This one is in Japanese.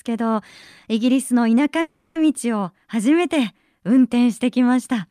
けど、イギリスの田舎道を初めて運転してきました。